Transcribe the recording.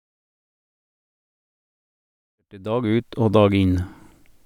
De drakk jo øl, og satt og diskuterte dag ut og dag inn.